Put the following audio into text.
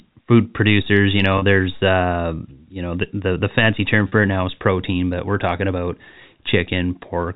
food producers, you know, there's uh, you know the, the the fancy term for it now is protein, but we're talking about chicken, pork,